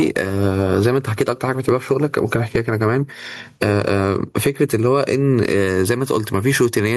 آه زي ما أنت حكيت أكتر حاجة بتحبها في شغلك ممكن أحكيها أنا كمان آه آه فكرة اللي هو إن آه زي ما أنت قلت مفيش روتينية